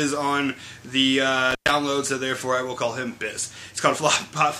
on the uh, download, so therefore I will call him Biz. It's called Fly, Pop